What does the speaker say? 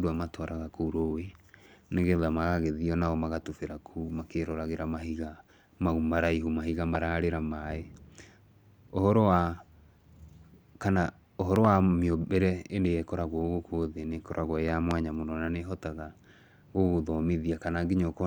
amatwaraga kũu rũũĩ, nĩgetha magagĩthi onao magatubĩra kũu makĩroragĩra mahiga mau maraihu, mahiga mararĩra maaĩ. Ũhoro wa, kana ũhoro wa mĩũmbĩre ĩrĩa ĩkoragwo gũkũ thĩ nĩ ĩkoragwo ĩĩ ya mwanya mũno, na nĩ ĩhotaga gũgũthomithia, kana nginya ũkona